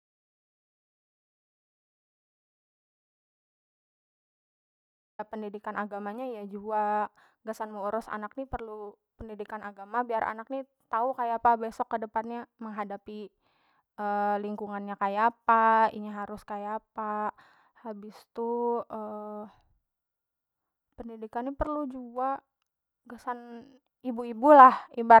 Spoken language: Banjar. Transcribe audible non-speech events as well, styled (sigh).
pendidikan agama nya ya jua gasan meurus anak ni perlu pendidikan agama biar anak ni tau kaya apa besok kedepannya mehadapi (hesitation) lingkungan nya kaya apa, inya harus kaya apa habis tu (hesitation) pendidikan ni perlu jua gasan ibu- ibu lah